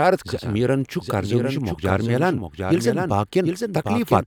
شرارت کھسان زِ امیرن چھ قرضو نِش موكجارمیلان ییلِہ زن باقٕین